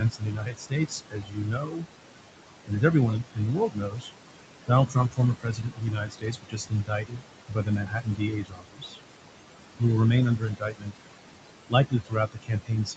in the United States, as you know, and as everyone in the world knows, Donald Trump, former president of the United States, was just indicted by the Manhattan DA's office. He will remain under indictment likely throughout the campaign season